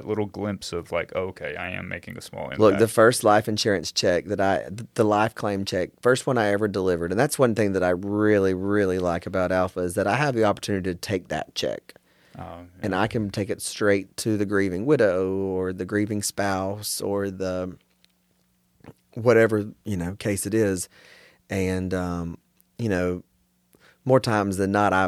little glimpse of like, oh, okay, I am making a small impact. Look, the first life insurance check that I, the life claim check, first one I ever delivered, and that's one thing that I really, really like about Alfa is that I have the opportunity to take that check. Oh, yeah. And I can take it straight to the grieving widow or the grieving spouse or the whatever, you know, case it is. And, um, you know, more times than not, I,